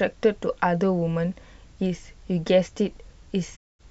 attracted to other women is you guessed IT is